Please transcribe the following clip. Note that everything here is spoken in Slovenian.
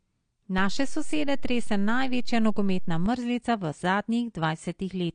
Naše sosede trese največja nogometna mrzlica v zadnjih dvajsetih